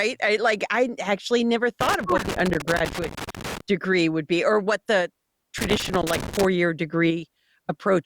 right? I, like I actually never thought of yeah. what the undergraduate degree would be, or what the traditional like four year degree approach